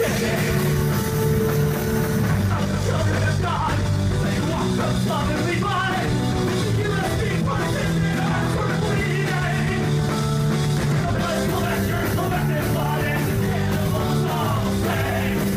it shitting. I'm the children of God.